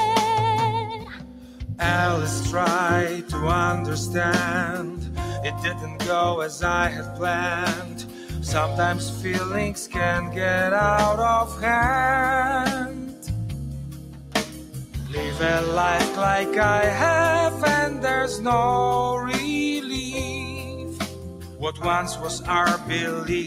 Alice tried to understand, it didn't go as I had planned. Sometimes feelings can get out of hand Live a life like I have and there's no relief What once was our belief